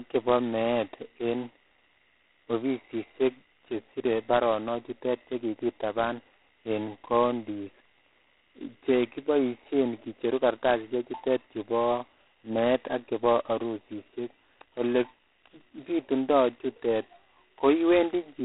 chebo met en offisishek chekicherunen barok chutet che kikitapan en countys chekiboshen kicheru kartasishe tutet met ak chbo harusishek ole bitutoi chutet ko yon iwendi